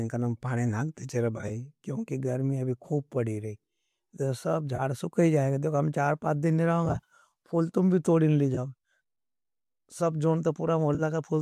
करना हम पानें नागते चेरा भाई। क्योंकि गर्मी अभी खुब पड़ी रही, तो सब जाड़ सुकई जाएंगे, देखो हम चार-पाद दिन ने रहोंगा। फूल